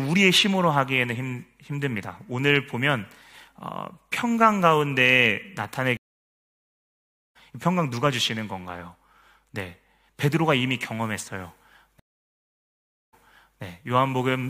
우리의 힘으로 하기에는 힘 힘듭니다. 오늘 보면 어, 평강 가운데 나타내기를 평강 누가 주시는 건가요? 네, 베드로가 이미 경험했어요. 네, 요한복음